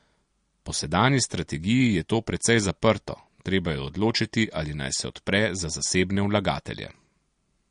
Po sedanji strategiji je to precej zaprto, treba je odločiti, ali naj se odpre za zasebne vlagatelje.